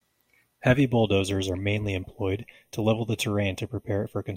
Heavy bulldozers are mainly employed to level the terrain to prepare it for construction.